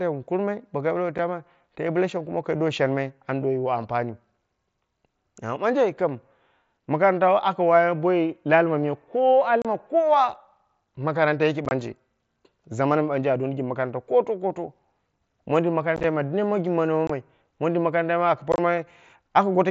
wun kurmai amma mondin shang kuma kai do shenmai ani yiwo ampani. Amma ɓanje kam makaranta waka wai boi la ali ma miyau, ko ali ma kowa makaranta yiki ɓanje, zaman mi ɓanje a donni gɨn makaranta koto koto. Mondin makarantai ma neema gɨn mɨnamamai modin makarantai ma aka porma aka goto